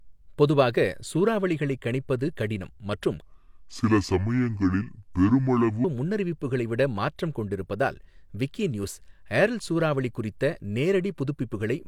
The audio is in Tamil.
பொதுவாக சூறாவளிகளை கணிப்பது கடினம் மற்றும் சில சமயங்களில் பெருமளவு முன்னறிவிப்புகளை விட மாற்றம் கொண்டிருப்பதால், விக்கிநியூஸ் ஏர்ல் சூறாவளி குறித்த நேரடி புதுப்பிப்புகளை